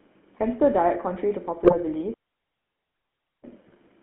hamster diet Contrary to popular belief